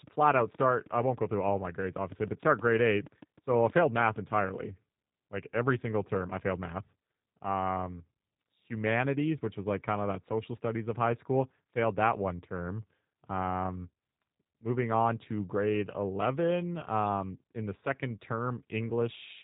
flat out start. I won't go through all my grades, obviously, but start grade eight. So I failed math entirely. Like every single term, I failed math. Um, humanities, which was like kind of that social studies of high school, failed that one term. Um, moving on to grade 11, um, in the second term, English